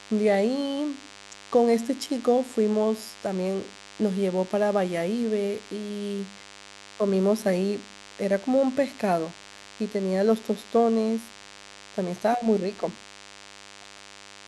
De ahí, con este chico fuimos también, nos llevó para Bayahíbe y comimos ahí. Era como un pescado y tenía los tostones. También estaba muy rico.